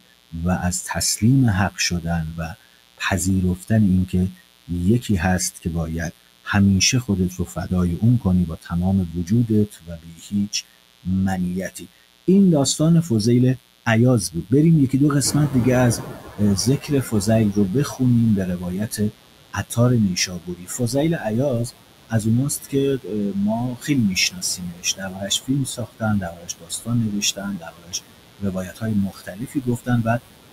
و از تسلیم حق شدن و پذیرفتن اینکه یکی هست که باید همیشه خودت رو فدای اون کنی با تمام وجودت و بی هیچ منیتی این داستان فوزیل عیاز بود بریم یکی دو قسمت دیگه از ذکر فوزیل رو بخونیم به روایت عطار نیشابوری فوزیل عیاز از اوناست که ما خیلی میشناسیمش دربارش فیلم ساختن دربارش داستان نوشتن دربارش روایت های مختلفی گفتن و